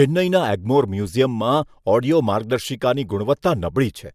ચેન્નઈના એગ્મોર મ્યુઝિયમમાં ઓડિયો માર્ગદર્શિકાની ગુણવત્તા નબળી છે.